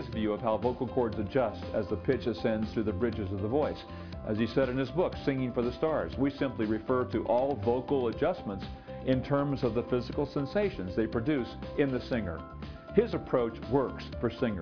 view of how vocal cords adjust as the pitch ascends through the bridges of the voice. As he said in his book, Singing for the Stars, we simply refer to all vocal adjustments in terms of the physical sensations they produce in the singer. His approach works for singers.